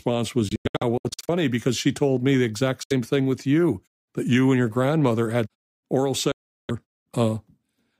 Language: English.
response was, Yeah, well, it's funny because she told me the exact same thing with you that you and your grandmother had oral sex her. Uh, I